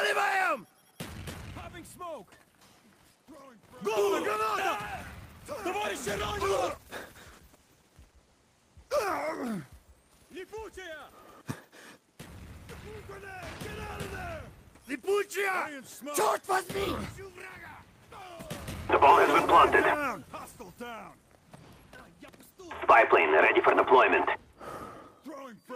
Поливаем! Popping smoke! Головы, граната! Товарищи, раненого! Липучая! Липучая! Черт возьми! The ball has been planted. Spy plane ready for deployment.